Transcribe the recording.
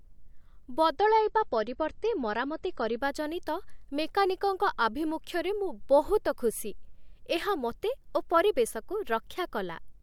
ବଦଳାଇବା ପରିବର୍ତ୍ତେ ମରାମତି କରିବା ଜନିତ ମେକାନିକ୍‌ଙ୍କ ଆଭିମୁଖ୍ୟରେ ମୁଁ ବହୁତ ଖୁସି। ଏହା ମୋତେ ଓ ପରିବେଶକୁ ରକ୍ଷା କଲା।